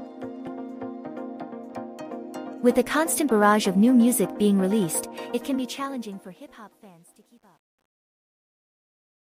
With the constant barrage of new music being released, it can be challenging for hip-hop fans to keep up.